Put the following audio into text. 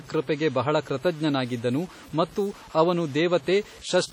ಕೃಪೆಗೆ ಬಹಳ ಕೃತಜ್ಞನಾಗಿದ್ದನು ಮತ್ತು ಅವನು ದೇವತೆ ಷಷ್ಠೀ